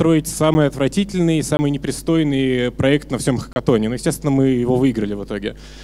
построить самый отвратительный, самый непристойный проект на всем хакатоне. Но, ну, естественно, мы его выиграли в итоге.